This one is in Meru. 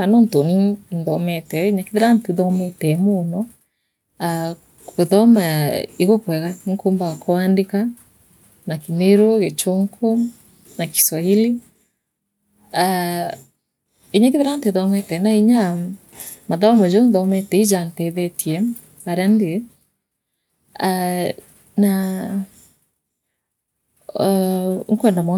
nontu nii in inthomete oonakethira ntithomete moono aa kuthoma ee ii kakwega inkumba kwaandika na kimiru gichunkuna Kiswahili aah nya kethira ntithomete nainya mathomo jau nthomete ijantethetie aria ndi aah naah aah inkwenda